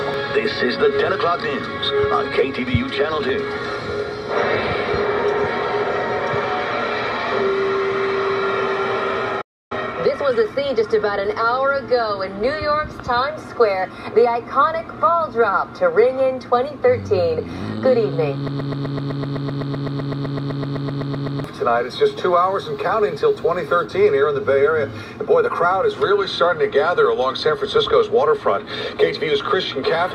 This is the 10 o'clock news on KTVU Channel 2. This was the scene just about an hour ago in New York's Times Square, the iconic ball drop to ring in 2013. Good evening. off tonight. It's just two hours and counting until 2013 here in the Bay Area. And boy, the crowd is really starting to gather along San Francisco's waterfront. KTVU's Christien Kafton